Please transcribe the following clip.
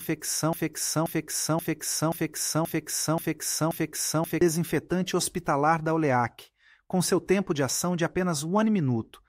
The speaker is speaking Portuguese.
desinfecção desinfetante hospitalar da Oleac, com seu tempo de ação de apenas um minuto,